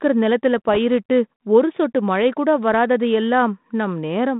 acre நிலத்துல பயிரிட்டு ஒரு சொட்டு மழை கூட வராதது எல்லாம் நம் நேரம்